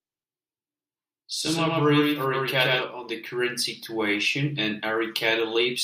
Soma briefs Arikado on the current situation, and Arikado leaves